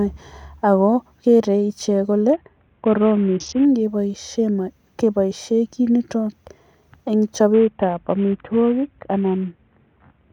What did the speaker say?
Ago keree ichek kole korom missing keboishen kit inito en chobet ab amitwogik anan